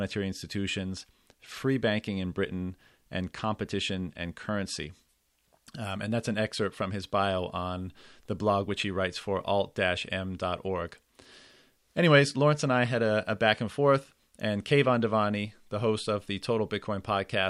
Monetary Institutions, Free Banking in Britain, and Competition and Currency. Um, and that's an excerpt from his bio on the blog which he writes for alt-m.org. Anyways, Lawrence and I had a, a back and forth and Kayvon Devani, the host of the Total Bitcoin podcast,